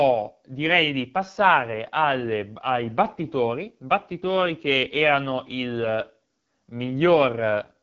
ciò direi di passare alle, ai battitori battitori che erano il miglior